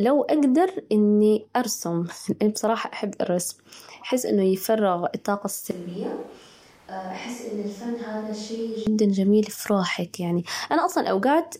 لو أجدر إني أرسم، لإني بصراحة أحب الرسم، أحس إنه يفرغ الطاقة السلبية، أحس إن الفن هذا شيء جداً جميل في راحة يعني، أنا أصلاً أوقات